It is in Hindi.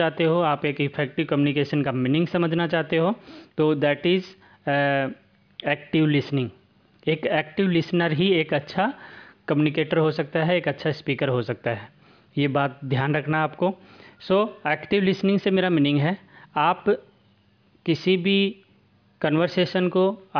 चाहते हो आप एक इफ़ेक्टिव कम्युनिकेशन का मीनिंग समझना चाहते हो तो दैट इज़ एक्टिव लिसनिंग एक एक्टिव लिसनर ही एक अच्छा कम्युनिकेटर हो सकता है एक अच्छा स्पीकर हो सकता है ये बात ध्यान रखना आपको सो एक्टिव लिसनिंग से मेरा मीनिंग है आप किसी भी कन्वर्सेशन को